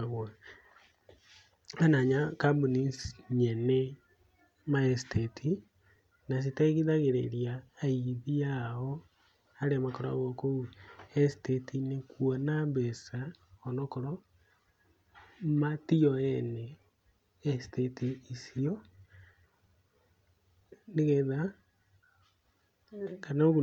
kana kambũni nyene ma estate na citeithagĩrĩria aigithia ao arĩa makoragwo kou estate inĩ kuona mbeca o na okorwo tio ene estate icio nĩgetha, kana ũguo